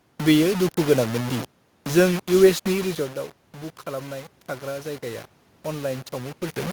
बेयो दुखु गोनांमोन दि जों इउ.एस.नि रिसर्टआव बुक खालामनाय थाग्रा जायगाया अनलाइन सावमुफोरजों